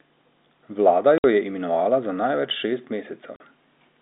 Vlada jo je imenovala za največ šest mesecev.